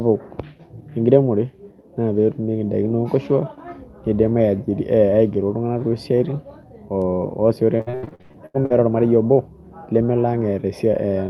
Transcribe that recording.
sapuk enkiremore naa petumieki edaiki oo nkoshuak kidim aigero iltung'ana too siatin oo neeku meetae ormarei I obo lemelo ang etaa